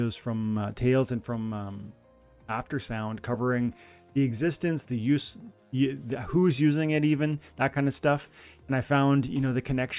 from uh, and from um, Aftersound covering the existence, the use, who's using it, even that kind of stuff. And I found, you know, the connection